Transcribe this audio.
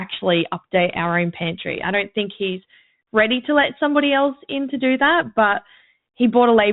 actually update our own pantry. I don't think he's ready to let somebody else in to do that, but he bought a label